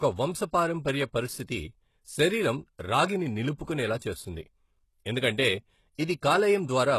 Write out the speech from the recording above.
ఒక వంశపారంపర్య పరిస్థితి శరీరం రాగిని నిలుపుకునేలా చేస్తుంది, ఎందుకంటే ఇది కాలేయం ద్వారా